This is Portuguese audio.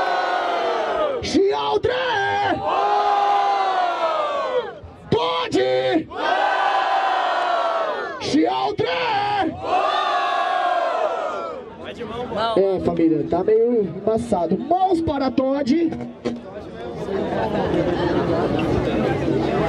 Chialdre! Todd! Chialdre! É família, tá meio embaçado. Mãos para Todd!